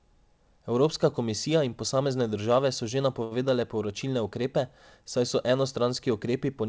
Evropska komisija in posamezne države so že napovedale povračilne ukrepe, saj so enostranski ukrepi po